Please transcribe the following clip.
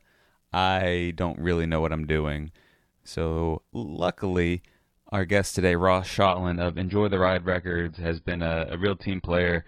I don't really know what I'm doing. So, luckily, our guest today, Ross Shotland of Enjoy the Ride Records, has been a, a real team player